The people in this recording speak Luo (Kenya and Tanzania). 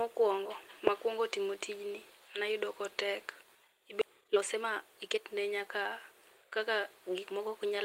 mokuongo makuongo timo tijni, ne ayudo ka otek. Ibedo kaka lose miketne nyaka kaka gik moko ok nyal